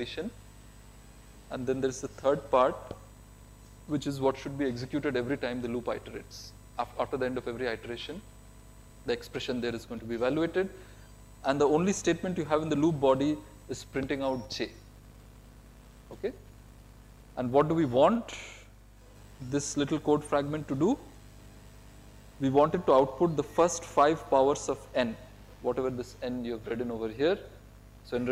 condition. And then there's the third part, which is what should be executed every time the loop iterates after the end of every iteration, the expression there is going to be evaluated. And the only statement you have in the loop body is printing out j. Okay? And what do we want this little code fragment to do? We want it to output the first 5 powers of n, whatever this n you have written over here. So n